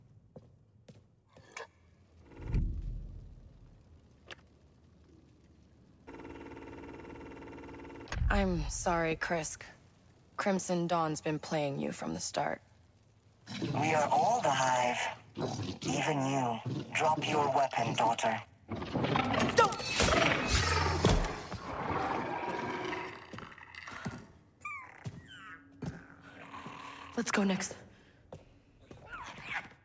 I'm sorry, Krisk. Crimson Dawn's been playing you from the start. We are all the Hive. Even you. Drop your weapon, daughter. Let's go next.